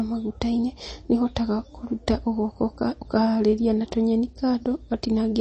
maguta-inĩ, nĩ ũhotaga kũruta ũgoka ũkaharĩria na tũnyeni kando, ũgatinangia